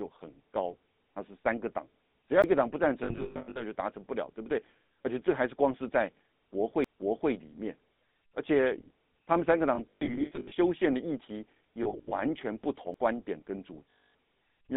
很高。它是三个党，只要一个党不赞成，这个三分之二就达成不了，对不对？而且这还是光是在国会里面，而且他们三个党对于这个修宪的议题有完全不同观点跟主